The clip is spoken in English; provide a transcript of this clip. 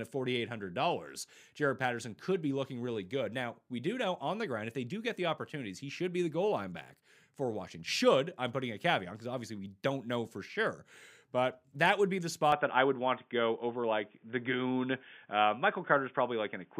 at $4,800, Jaret Patterson could be looking really good. Now, we do know on the ground, if they do get the opportunities, he should be the goal line back for Washington. Should, I'm putting a caveat because obviously we don't know for sure. But that would be the spot that I would want to go over, like the Goon. Uh, Michael Carter's probably like an